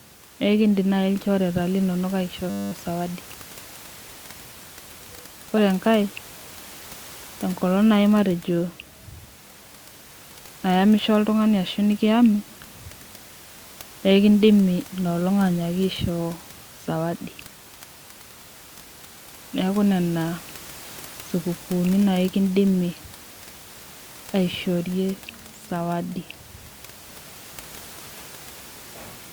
naa ekeidim naaji ilchoreta linonok aishoo sawadi. ore enkae, enkolong' naaji matejo nayamisho oltungani ashu matejo naaji nikiyami. ekidimi inoolong anyaaki aishoo sawadi. nreku Nena sukukuni naaji kidimi aishorie sawadi.